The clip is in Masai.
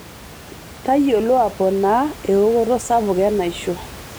Tayiolo aponaa eokoto sapuk enaisho.